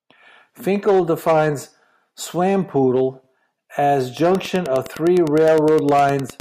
Finkel defines Swampoodle as Junction of three railroad lines,